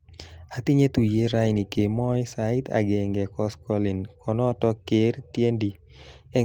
Atiny tuyet raini kemoi sait agenge koskolin kunoto ker tiendi eng